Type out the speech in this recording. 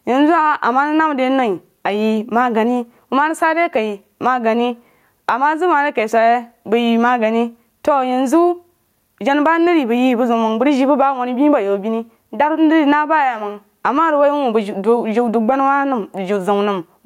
yen zu hah ama rəg damma nei a ye magani ama rig sa dai kai magani ama zəg ma de kai suyei bəi magani to yenzu jana ba neri ye bi ziu məng bəg rig je bu bəg a wunan bei a bo yau beni daru nar na ba ye məng ama a rig wah wuh bəg jiu dub dud-agba nawah nəm jiu zeun nəm